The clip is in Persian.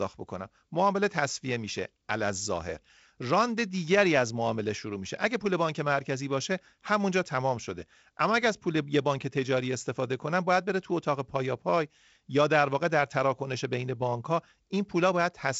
بکنم معامله تصفیه میشه علی ظاهر راند دیگری از معامله شروع میشه اگه پول بانک مرکزی باشه همونجا تمام شده اما اگه از پول یه بانک تجاری استفاده کنم باید بره تو اتاق پای یا در واقع در تراکنش بین بانک ها این پولا باید